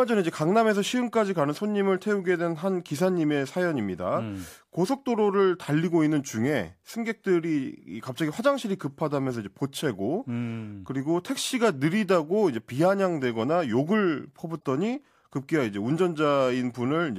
전에 이제 강남에서 시흥까지 가는 손님을 태우게 된 한 기사님의 사연입니다. 음. 고속도로를 달리고 있는 중에 승객들이 갑자기 화장실이 급하다면서 이제 보채고 음. 그리고 택시가 느리다고 이제 비아냥대거나 욕을 퍼붓더니 급기야 이제 운전자인 분을 이제